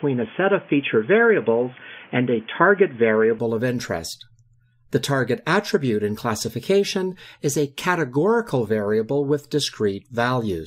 between a set of feature variables and a target variable of interest. The target attribute in classification is a categorical variable with discrete values.